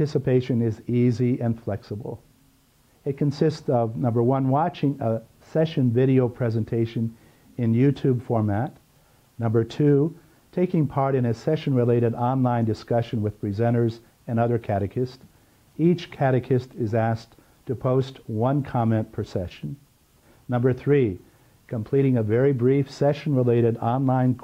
Participation is easy and flexible. It consists of number one, watching a session video presentation in YouTube format. Number two, taking part in a session-related online discussion with presenters and other catechists. Each catechist is asked to post one comment per session. Number three, completing a very brief session-related online